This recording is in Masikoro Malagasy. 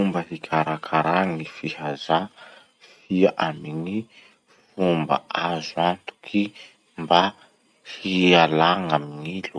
fomba hiarakarà gny fihazà fia amin'ny fomba azo antoky mba hialà amin'ny